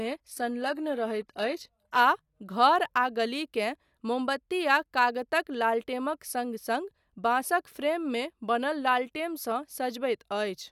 संलग्न रहैत अछि आ घर आ गली केँ मोमबत्ती आ कागतक लालटेमक सङ्ग सङ्ग बाँसक फ्रेममे बनल लालटेमसँ सजबैत अछि।